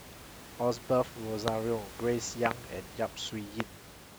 Osbert Rozario Grace Young and Yap Su Yin